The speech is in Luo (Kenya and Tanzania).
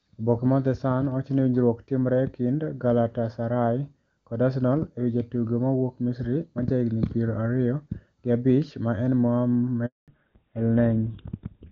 Oboke mar the Sun wacho ni winjruok timre e kind Galatasaray kod Arsenal e wi jatugo mawuok Misri ma jahigni pier ariyo gi abich ma en Mohamed Elneny.